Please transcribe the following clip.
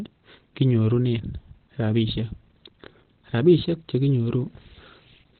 kinyorunen rabisiek rabisiek Che kinyoru